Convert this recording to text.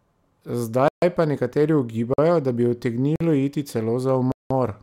Zdaj pa nekateri ugibajo, da bi utegnilo iti celo za umor!